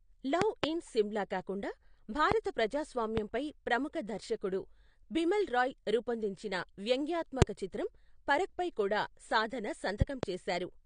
Love in Simla కాకుండా, భారత ప్రజాస్వామ్యంపై ప్రముఖ దర్శకుడు బిమల్ రాయ్ రూపొందించిన వ్యంగ్యాత్మక చిత్రం పరఖ్ పై కూడా సాధన సంతకం చేశారు.